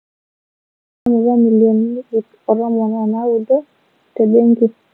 etang'amutua milionini iip o tomon o naudo te benki